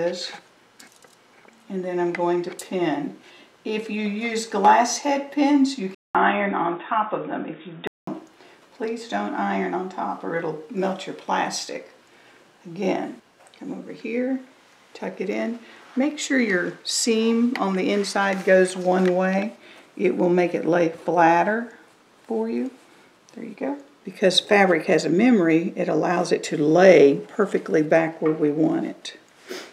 is. And then I'm going to pin. If you use glass head pins, you can iron on top of them. If you don't, please don't iron on top or it'll melt your plastic. Again, come over here, tuck it in. Make sure your seam on the inside goes one way. It will make it lay flatter for you. There you go. Because fabric has a memory, it allows it to lay perfectly back where we want it.